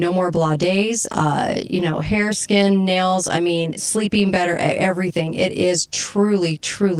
No more blah days, uh, you know, hair, skin, nails. I mean, sleeping better, everything. It is truly, truly